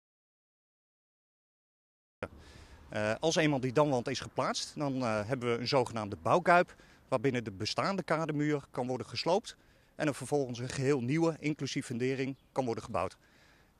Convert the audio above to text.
als eenmaal die damwand is geplaatst, dan hebben we een zogenaamde bouwkuip, waarbinnen de bestaande kademuur kan worden gesloopt en er vervolgens een geheel nieuwe, inclusief fundering, kan worden gebouwd.